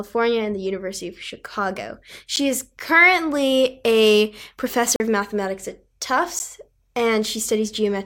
California and the University of Chicago. She is currently a professor of mathematics at Tufts, and she studies geometric